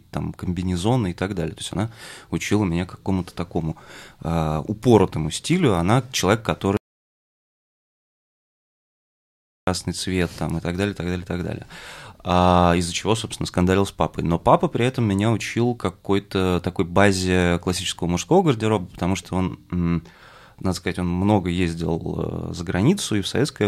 там комбинезоны и так далее. То есть она учила меня какому-то такому э, упоротому стилю. Она человек, который, красный цвет там и так далее, так далее, так далее. А, из-за чего, собственно, скандалил с папой. Но папа при этом меня учил какой-то такой базе классического мужского гардероба, потому что он... М- надо сказать, он много ездил э, за границу и в советское